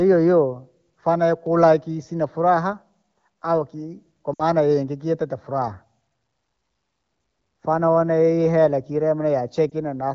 hiyo hiyo, fana ukula ikisina furaha? Au ikii! Kwamana yiingi kieteta furaha, fana one ihela kilemune yacheki nini?